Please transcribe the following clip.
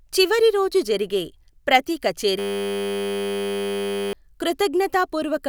చివరి రోజు జరిగే ప్రతి కచేరీ, కృతజ్ఞతాపూర్వకమైన